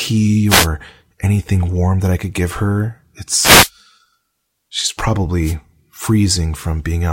tea or anything warm that I could give her? It's she's probably freezing from being